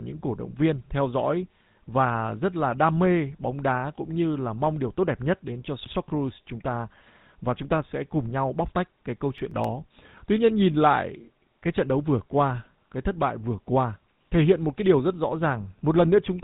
những cổ động viên theo dõi và rất là đam mê bóng đá cũng như là mong điều tốt đẹp nhất đến cho Socceroos chúng ta và chúng ta sẽ cùng nhau bóc tách cái câu chuyện đó. Tuy nhiên nhìn lại cái trận đấu vừa qua, cái thất bại vừa qua thể hiện một cái điều rất rõ ràng, một lần nữa chúng